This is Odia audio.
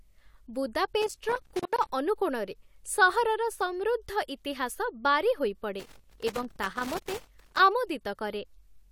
ବୁଦାପେଷ୍ଟର କୋଣ ଅନୁକୋଣରେ ସହରର ସମୃଦ୍ଧ ଇତିହାସ ବାରି ହୋଇପଡ଼େ, ଏବଂ ତାହା ମୋତେ ଆମୋଦିତ କରେ।